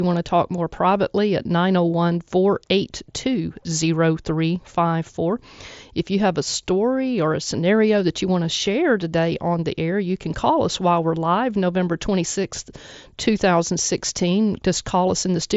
want to talk more privately at 901 482 0354. If you have a story or a scenario that you want to share today on the air, you can call us while we're live November 26th, 2016. Just call us in the